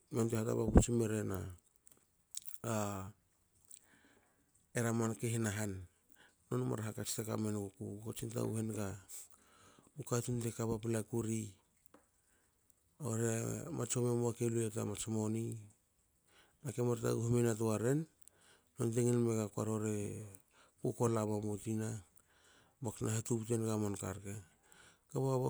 nonte hatapa puts meren era manki hana han. Noniu mar hakats teka menguku katsin taguhe naga u katun teka paplaku ri matsomi emua ki luiya ta mats moni nake mar taguhu mena toaren, nonte ngil megakua rori a kuko la mam wi tina baktna hatubte enga manka rke kba